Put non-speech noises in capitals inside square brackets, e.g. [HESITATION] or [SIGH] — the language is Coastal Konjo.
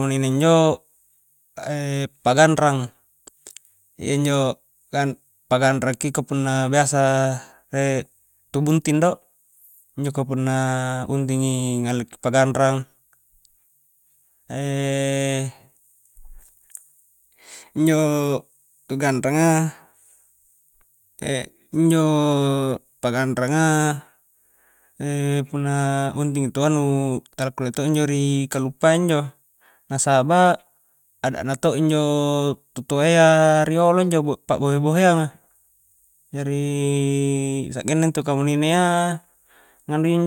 kamuninna injo [HESITATION] pa ganrang, iya injo pa-paganrang ki ka punna biasa rie tu bunting do injo ka punna buntingi ngalle ki paganrang [HESITATION] injo tu'ganrang a [HESITATION] injo paganranga [HESITATION] punna buntingi taua tala kulle to injo ri kallupai injo na saba' ada'na to injo tu-tua iya riolo injo pa'bohe-boheanga jari sa'genna intu kamuninna iya nganui ji